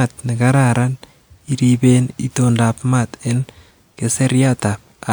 maat nekararan iribeen itondab maat en keseraitab